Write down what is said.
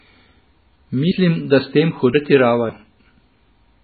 Mislim, da s tem hudo pretiravajo.